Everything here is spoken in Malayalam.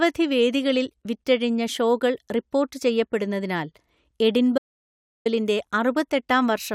നിരവധി വേദികളിൽ വിറ്റഴിഞ്ഞ ഷോകൾ റിപ്പോർട്ട് ചെയ്യപ്പെടുന്നതിനാൽ, എഡിൻബർഗ് ഫെസ്റ്റിവലിന്റെ അറുപത്തെട്ടാം വർഷം